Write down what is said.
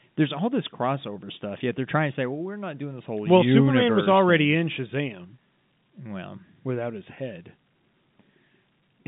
there's all this crossover stuff. Yet they're trying to say, well, we're not doing this whole. Well, Superman was already thing. in Shazam. Well, without his head